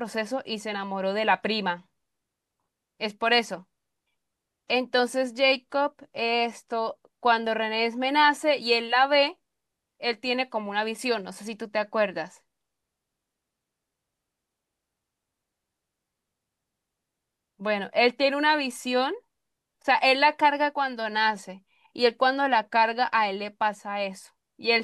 proceso y se enamoró de la prima. Es por eso. Entonces, Jacob, esto, cuando Renesmee nace y él la ve, él tiene como una visión, no sé si tú te acuerdas. Bueno, él tiene una visión O sea, él la carga cuando nace y él cuando la carga a él le pasa eso. Y él